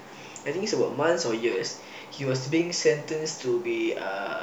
I think it's about months or years he was being sentenced to be a